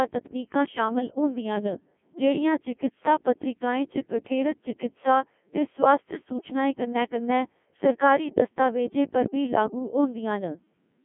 तकनीकां शामल होंदियां न, जेह्‌‌ड़ियां चकित्सा पत्रिकाएं च कठेरत चकित्सा ते स्वास्थ सूचनाएं कन्नै कन्नै सरकारी दस्तावेजें पर बी लागू होंदियां न।